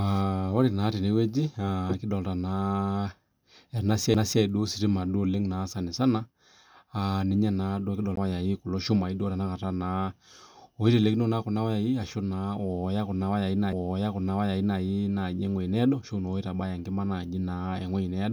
Aa ore naaa tene wueji aa kidolta naa ena siai duo ositima duo oleng' naa sanisana aa ninye naa duo kidolta wayai kulo shumai duo tenakata naa oitelekino naa kuna wayai ashu naa ooya kuna wayai nai naaji ewuei needo ashu noo oitabaya enkima naaji naa ewuei needo,